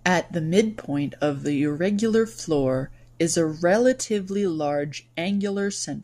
At the midpoint of the irregular floor is a relatively large, angular central